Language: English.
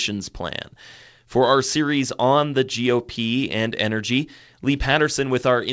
plan. For our series on the GOP and energy, Leigh Paterson with our